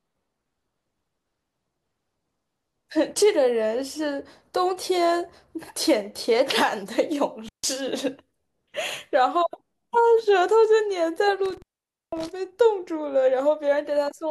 这个人是冬天舔铁杆的勇士，然后他的舌头就粘在路被冻住了，然后别人给他送